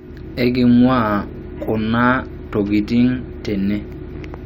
eking'ua kuna tokitin tene